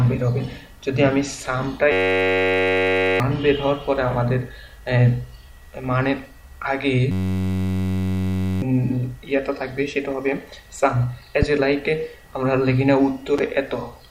বের হবে যদি আমি সামটা মান বের হওয়ার পরে আমাদের মানের আগে ইয়েটা থাকবে সেটা হবে সাম এজ এ লাইকে আমরা লিখি না উত্তরে এত